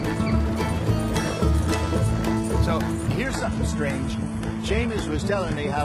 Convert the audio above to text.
something strange. Seamus was telling me how